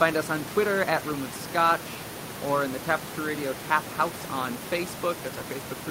find us on Twitter at Room with Scotch or in the Tapestry Radio Tap House on Facebook. That's our Facebook